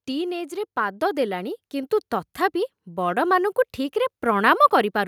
teen ଏଜ୍‌ରେ ପାଦ ଦେଲାଣି କିନ୍ତୁ ତଥାପି ବଡ଼ମାନଙ୍କୁ ଠିକ୍‌ରେ ପ୍ରଣାମ କରିପାରୁନି